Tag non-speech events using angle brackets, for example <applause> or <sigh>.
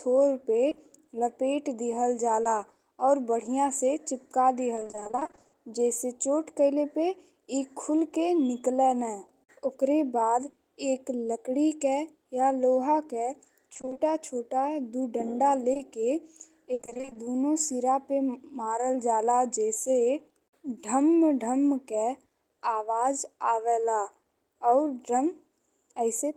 छोर पे लपेट दिहल जाला अउर बढ़िया से चिपका दिहल जाला जैसे चोट कइले पे ई खुल के निकले ने। ओकरे बाद एक लकड़ी के या लोहा के छोटा छोटा दू डंडा लेके एकरे दुनो सीरा पे <hesitation> मारल जाला जइसे धम धम के आवाज आवेला अउर ड्रम अइसन